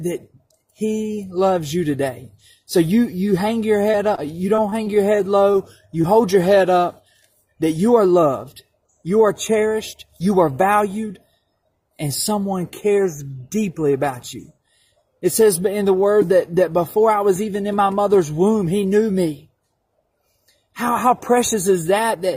that he loves you today. So you, you hang your head up. You don't hang your head low. You hold your head up that you are loved. You are cherished. You are valued and someone cares deeply about you. It says in the word that, that before I was even in my mother's womb, he knew me. How, how precious is that, that,